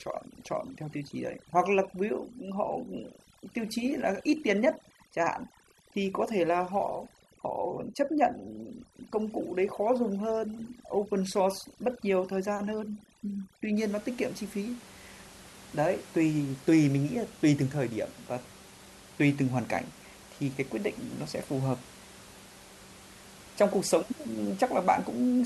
chọn chọn theo tiêu chí đấy. Hoặc là ví dụ họ tiêu chí là ít tiền nhất chẳng hạn thì có thể là họ họ chấp nhận công cụ đấy khó dùng hơn, open source mất nhiều thời gian hơn nhưng tuy nhiên nó tiết kiệm chi phí. Đấy, tùy tùy mình nghĩ là tùy từng thời điểm và tùy từng hoàn cảnh thì cái quyết định nó sẽ phù hợp trong cuộc sống chắc là bạn cũng